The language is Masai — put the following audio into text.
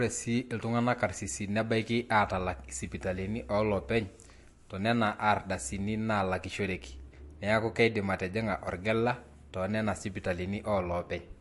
ore sii iltung'anak karisisi nebaiki aatalak sipitali olopeny toonena ardasini naalakishoreki, neeku keidim atijing'a orgela toonena sipitalini ooloopeny